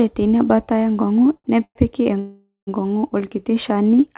teina baata enkong'u nepiki enkong'u orkiti shani